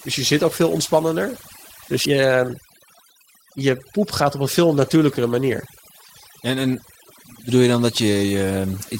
Dus je zit ook veel ontspannender. Dus je, je poep gaat op een veel natuurlijkere manier. En, en bedoel je dan dat je, je iets